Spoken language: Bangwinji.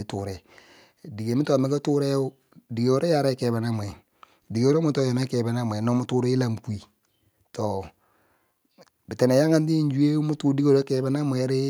ture, dike ma toki tureu dike wuro yare kebo na mwe dike wuro mun to yome, kebo na mwe no mwon tumdi yilam kwiyi, to bitine yakenti yanzu mwon tu dike wuro kibo na mweri